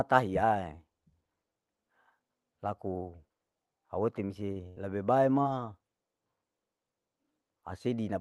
tahiya, laku au wete mise lebe bae ma aseidi